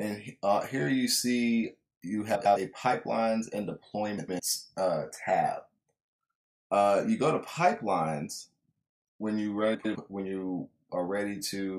And uh, here you see you have a pipelines and deployments uh, tab. Uh, you go to pipelines when you ready to put, when you are ready to